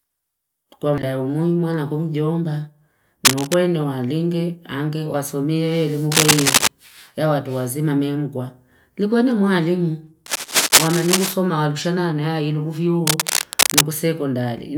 Kwa mtayo mwingi, mwana kumijomba, na mkwenye walinge, angi, wasomye, elimu kwenye iyo, ya watu wazima me muguwa. Likwane mualimu. Wamani ukusoma walushana na ilu kufiuwe, nuku sekundali.